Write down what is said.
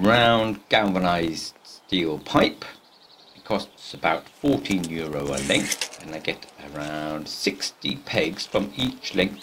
round galvanized steel pipe. It costs about 14 euro a length and I get around 60 pegs from each length